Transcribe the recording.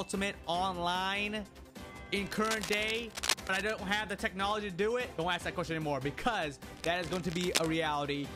Ultimate Online in current day? but I don't have the technology to do it, don't ask that question anymore because that is going to be a reality